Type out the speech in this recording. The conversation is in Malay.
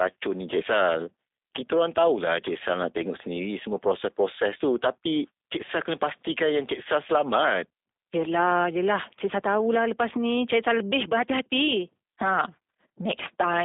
racun ni Cik Sal. Kita orang tahulah Cik Sal nak tengok sendiri semua proses-proses tu. Tapi Cik Sal kena pastikan yang Cik Sal selamat. Yelah, yelah. Cik Sal tahulah lepas ni Cik Sal lebih berhati-hati. Haa next